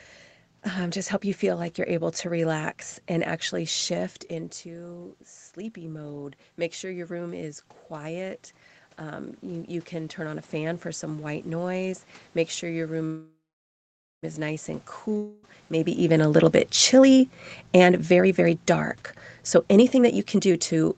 um, just help you feel like you're able to relax and actually shift into sleepy mode. Make sure your room is quiet. Um, you, you can turn on a fan for some white noise. Make sure your room is nice and cool, maybe even a little bit chilly, and very, very dark. So anything that you can do to